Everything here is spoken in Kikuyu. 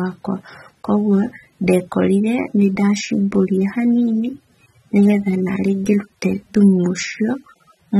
wakwa, koguo ndekorire nĩndacimbũria hanini, nĩgetha narĩ ngĩrute thumu ũcio